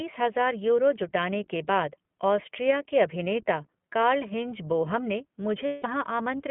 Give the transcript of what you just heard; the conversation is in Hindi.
हजार यूरो जुटाने के बाद ऑस्ट्रिया के अभिनेता कार्लहिंज बोहम ने मुझे वहां आमंत्रित